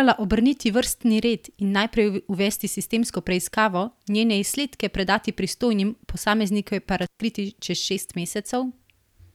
obrniti vrstni red in najprej uvesti sistemsko preiskavo, njene izsledke predati pristojnim, posameznike pa razkriti čez šest mesecev?